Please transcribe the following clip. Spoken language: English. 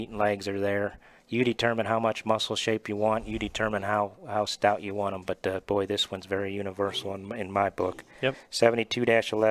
and legs are there. You determine how much muscle shape you want. You determine how, how stout you want them. But uh, boy, this one's very universal in, in my book. Yep. 72 11,